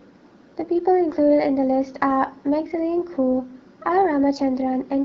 the people include in the list are Magdalene Khoo R Ramachandran and